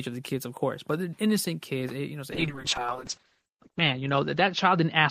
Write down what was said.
of the kids, of course, but an innocent kid, eh, you know, it's an ignorant child. It's like, man, you know that that child didn't ask